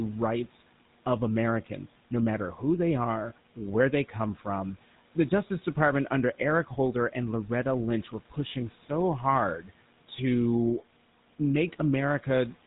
rights of Americans, no matter who they are, where they come from. The Justice Department under Eric Holder and Loretta Lynch were pushing so hard to make America